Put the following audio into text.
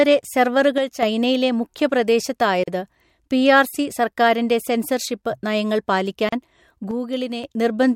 സെർവറുകൾ ചൈനയിലെ മുഖ്യപ്രദേശത്തായത് പി ആര്‍ സി സർക്കാരിന്റെ സെൻസർഷിപ്പ് നയങ്ങൾ പാലിക്കാൻ ഗൂഗിളിനെ